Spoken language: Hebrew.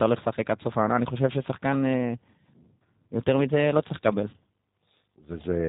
הולך לשחק עד סוף העונה, אני חושב ששחקן אה, יותר מזה לא צריך לקבל. וזה...